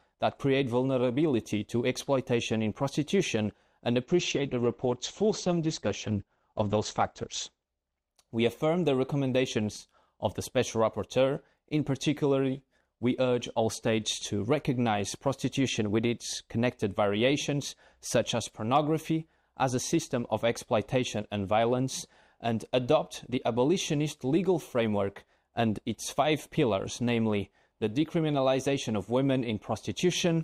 that create vulnerability to exploitation in prostitution and appreciate the report's fulsome discussion of those factors. We affirm the recommendations of the Special Rapporteur in particular, we urge all states to recognize prostitution with its connected variations, such as pornography, as a system of exploitation and violence, and adopt the abolitionist legal framework and its five pillars, namely the decriminalization of women in prostitution,